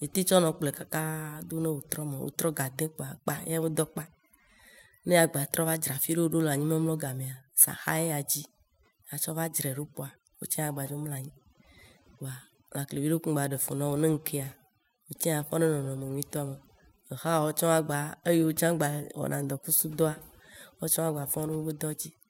etem tsɔ nɔ kplɔe kaka ne wetrɔ me, wetrɔ ga ade kpoa ekpa, eya be dɔ kpa. Ne agba dzra afiɖe ɖo le zã mea, saxa ye adzi atsɔ va dzrae ɖo kpoa atsã agba dzo mlɔ anyi kpoa lãkle vi ɖekpe mgba va ɖe fu nɔwo, ne ŋkea, wotsã afɔna le nɔnɔme nyuitɔa me, exawòwo tsã gba eyiwo tsã gba wɔna ŋdɔkusu dɔa, woawo tsã woagba fɔ̃ ɖe wobe dɔ dzi.